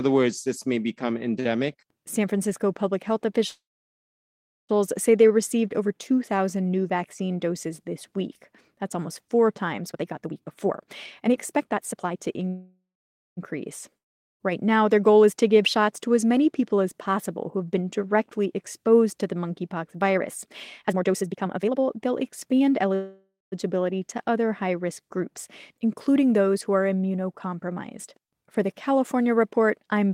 other words, this may become endemic San Francisco public health officials say they received over 2,000 new vaccine doses this week. That's almost four times what they got the week before. And they expect that supply to increase. Right now, their goal is to give shots to as many people as possible who have been directly exposed to the monkeypox virus. As more doses become available, they'll expand eligibility to other high risk groups, including those who are immunocompromised. For the California Report, I'm